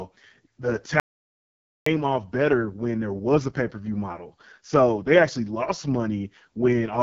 the talent came off better when there was a pay per view model. So they actually lost money when all